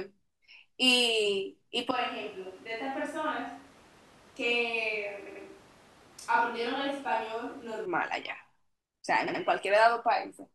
Y, y, por ejemplo, de estas personas que aprendieron el español normal allá, o sea, en cualquier de los países.